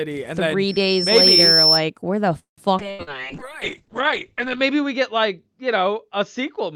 city and three then days maybe, later like where the fuck am i right right and then maybe we get like you know a sequel